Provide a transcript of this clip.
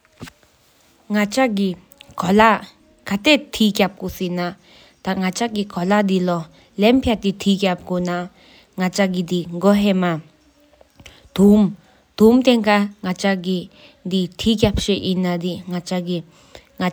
གོ་ཧེ་མ་ང་ག་གི་ཐིས་ཀྱ་བི་གོ་གཅུས་ཤི་རི་ཐོ་བཀྱག་གུ་དར་ལཡ་གཅུས་ཏོང་དི་ཨ་ཅི་ཐེན་བོ་ལེ་ཡོ་ན་ལེ་ཡ་ཁོ་ལ་དི་ལོ་ལེམ་ཕྱི་ཊི་ཐིས།